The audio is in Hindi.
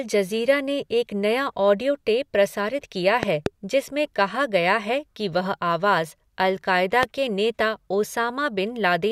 अलजज़ीरा ने एक नया ऑडियो टेप प्रसारित किया है जिसमें कहा गया है कि वह आवाज अल कायदा के नेता ओसामा बिन लादेन